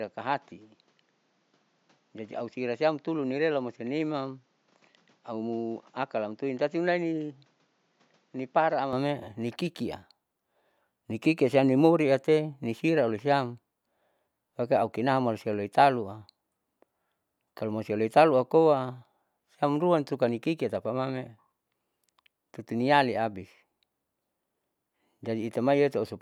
ilakahati, jadi ausirasiam tutu nirelatau malusiamnimam aumu akalamuin tati iulaini nipara amame nikikiam, nikikiam nimori ate nisira oilesiam maka aukinaha malusia loitalua talu malusia loitalu koasiam ruannikiki tapaama mee tutuniali abis, jadi itamaiyeu tausupan